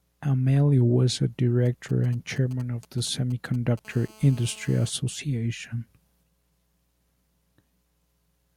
Amelio was a director and chairman of the Semiconductor Industry Association.